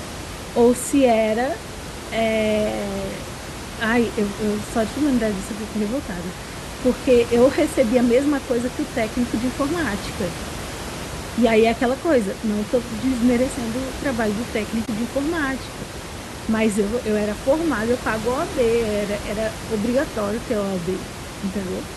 ou se era. é, Ai, eu, eu só de lembrar disso eu fico revoltada. Porque eu recebi a mesma coisa que o técnico de informática. E aí é aquela coisa, não estou desmerecendo o trabalho do técnico de informática, mas eu, eu era formada, eu pago o OAB, era, era obrigatório ter OAB, entendeu?